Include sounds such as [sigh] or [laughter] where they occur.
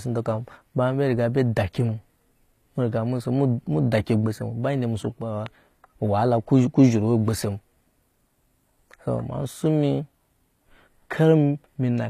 sin doka emu [hesitation] bayan mbe riga embe daki emu emu riga mu daki obgoose emu ba ende emu su kpaa da so ema suŋ emi ker